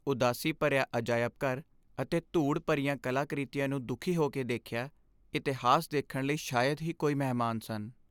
ਉਦਾਸੀ ਭਰਿਆ ਅਜਾਇਬ ਘਰ ਅਤੇ ਧੂੜ ਭਰੀਆਂ ਕਲਾਕ੍ਰਿਤੀਆਂ ਨੂੰ ਦੁੱਖੀ ਹੋ ਕੇ ਦੇਖਿਆ ਇਤਿਹਾਸ ਦੇਖਣ ਲਈ ਸ਼ਾਇਦ ਹੀ ਕੋਈ ਮਹਿਮਾਨ ਸਨ